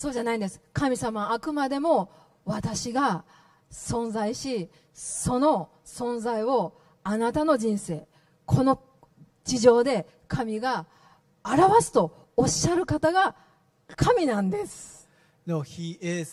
そうじゃないんです。神様あくまでも私が存在し、その存在をあなたの人生、この地上で神が表すとおっしゃる方が神なんです。No, He is